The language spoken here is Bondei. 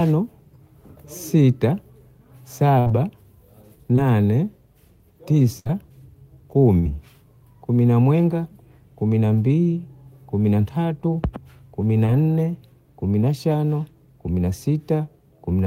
sita, saba, nane, tisa, kumi. Kumi na mwenga, kumi na mbili, kumi na tatu, kumi na nne, kumi na shano, kumi na sita, kumi na